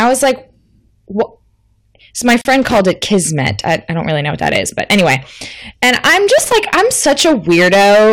I was like, what? So my friend called it kismet. I, I don't really know what that is, but anyway. And I'm just like, I'm such a weirdo